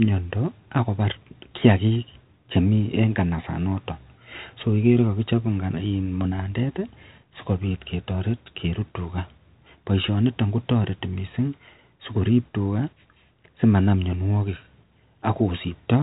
miando akobar kiagik chemi en kanasat noton so igere Kole kakichobmunandet sikobit ketaret kerut tuga ako baishet niton kotareti mising korib Yuga simanam mianwagik akosibtabkoba